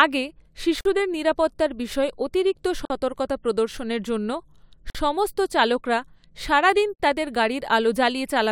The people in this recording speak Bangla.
আগে, শিশুদের নিরাপত্তার বিষয়ে অতিরিক্ত সতর্কতা প্রদর্শনের জন্য সমস্ত চালকরা সারাদিন তাদের গাড়ির আলো জ্বালিয়ে চালাবেন